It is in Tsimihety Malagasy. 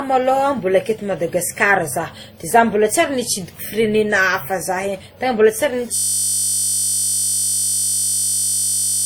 maloha mbola aketo Madagasikara za za mbola tsy ary nitsidika firenena afa zay é mbola tsy ary nitsidika